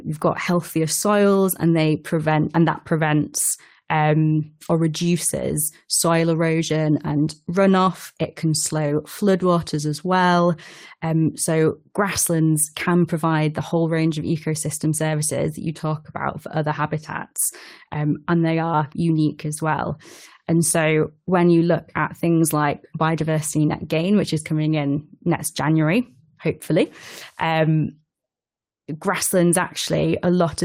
you've got healthier soils and they prevent, and that prevents um, or reduces soil erosion and runoff. It can slow floodwaters as well. Um, so, grasslands can provide the whole range of ecosystem services that you talk about for other habitats, um, and they are unique as well. And so, when you look at things like biodiversity net gain, which is coming in next January, hopefully, um, grasslands actually, a lot